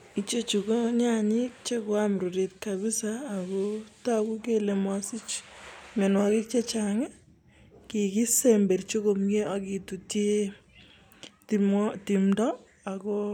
ichechu ko nyanyek che koyam ruret kabisa ak kobori kole masich myanwagik chechang . kikisemberji komnyee ak kekoche bekcheyamei